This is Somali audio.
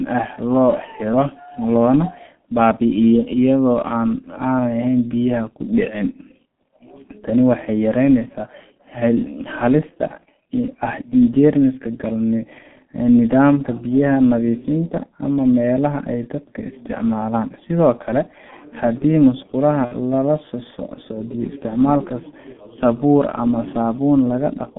ah loo xiro, loona baabi’iyo iyada oo aanay biyaha ku dhicin. Tani waxay yaraynaysaa halista ah in jeermis galo nidaamka biyaha nadiifinta ah ama meelaha ay dadka isticmaalaan. Sidoo kale, haddii musqulaha lala socodsiiyo isticmaalka sabuur ama saabuun lagu dhaqo